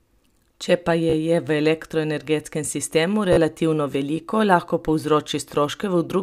Če pa je je v elektroenergetskem sistemu relativno veliko, lahko povzroči stroške v